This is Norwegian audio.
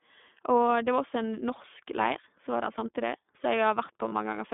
Og det var også en norsk leir som var der samtidig, som jeg har vært på mange ganger